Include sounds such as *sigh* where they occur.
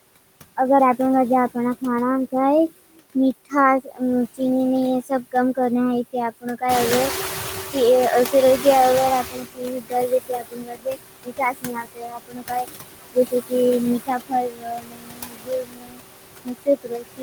अगर आपने खानां काई *hesitation* मिठास चीनी ने ये सब कम करने हैं। ते आपने काई अगर असरोगी अगर आपने चीनी डल जे ते। आपने काई मिठास ने आपने काई जैसे की मिठा फल गुर्ण सुप रोच्चू भी